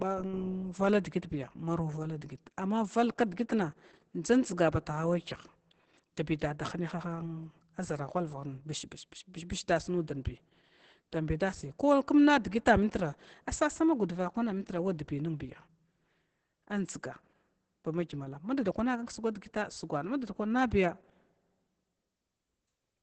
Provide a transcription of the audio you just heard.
vala digit ya marau vala digit, amma valk dgitna dʒandʒag batahaiwa kyah dbadada hiyaha ʒara ghulvah bish bisti bish das nudisi, ko km nan dgita assa samagud vatawan amitra dbidasi a dʒanga bagimala dada kwanagan ksgwa dgita sgwah madada kwa nabi